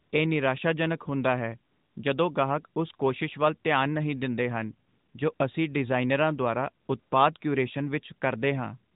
ਇਹ ਨਿਰਾਸ਼ਾਜਨਕ ਹੁੰਦਾ ਹੈ ਜਦੋਂ ਗਾਹਕ ਉਸ ਕੋਸ਼ਿਸ਼ ਵੱਲ ਧਿਆਨ ਨਹੀਂ ਦਿੰਦੇ ਹਨ ਜੋ ਅਸੀਂ ਡਿਜ਼ਾਈਨਰਾਂ ਦੁਆਰਾ ਉਤਪਾਦ ਕਿਊਰੇਸ਼ਨ ਵਿੱਚ ਕਰਦੇ ਹਾਂ।